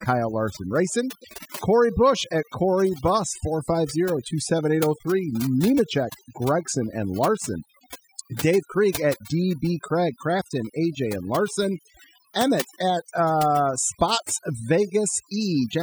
Kyle Larson racing. Corey Bush at Corey Bus 450 27803, Nemechek, Gragson, and Larson. Dave Krieg at DB Craig Crafton, AJ and Larson. Emmett at uh, Spots Vegas E. John